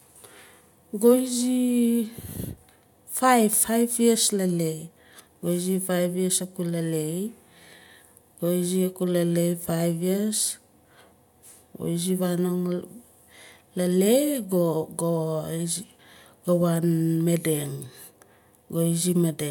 ga izi five five years la lae ga izi five years akula lae ga izi akula madang